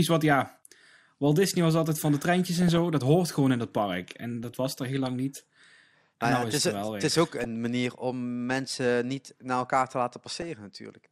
wat, ja, Walt Disney was altijd van de treintjes en zo. Dat hoort gewoon in dat park. En dat was er heel lang niet. Ah nou is het, is, het, het, is ook een manier om mensen niet naar elkaar te laten passeren natuurlijk.